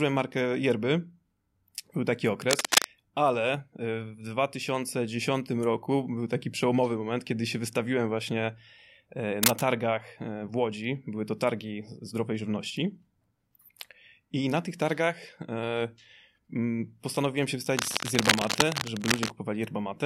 markę Jerby. Był taki okres ale w 2010 roku był taki przełomowy moment, kiedy się wystawiłem właśnie E, na targach e, w Łodzi. Były to targi zdrowej żywności. I na tych targach e, postanowiłem się wstać z yerba żeby ludzie kupowali yerba